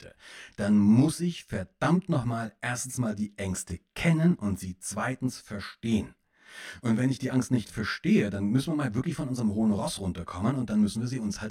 dann muss ich verdammt nochmal erstens mal die Ängste kennen und sie zweitens verstehen. Und wenn ich die Angst nicht verstehe, dann müssen wir mal wirklich von unserem hohen Ross runterkommen und dann müssen wir sie uns halt